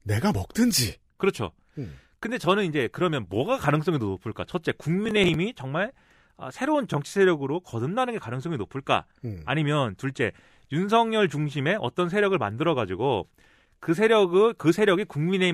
내가 먹든지. 그렇죠. 음. 근데 저는 이제 그러면 뭐가 가능성이 더 높을까? 첫째, 국민의힘이 정말 아, 새로운 정치 세력으로 거듭나는 게 가능성이 높을까? 음. 아니면 둘째, 윤석열 중심의 어떤 세력을 만들어가지고 그 세력을 그 세력이 국민의힘을